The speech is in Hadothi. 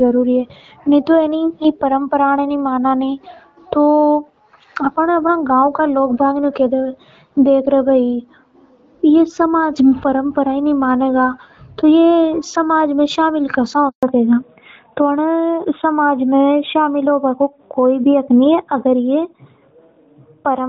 ज़्यादा जरूरी है। अपन अगर ये सब परम्परा नि माना गा तो गांव का अपन ने सब घणा बुरा केवेगा और बोलेगा कि अपन ने परम्परा ही नि मानी तो अपन समाज में कई से शामिल हो सका। इसलिए समाज के साथ में रे बो भी घनों ज़्यादा जरूरी है।